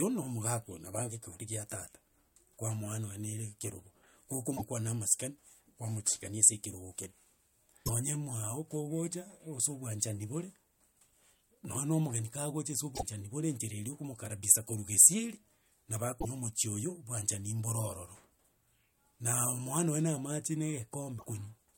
na omogaka oyo, nabo anga ekegori gia tata, kwamoa nonye na ere ekerogo. Gokomokwani, kwamokwani na amasikani, kwamochikani na ase ekerogo kere. Noonye mwago kogocha, ase obwanchani bore, nonye omogeni kagocha ase obwanchani bore enchera eria okomokarabisa korwa gesieri, nabo akomanya omochi oyo, obwanchani mboro ororo. Na omoa nonye na amache na egekombe okonywa,